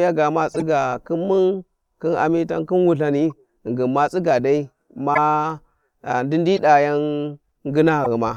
ga matsiga khin mun khin amutai khin wuthani ghingin ma tsagi dai ma ndindida yan ngina ghuma